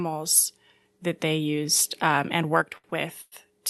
mammals that they used um, and worked with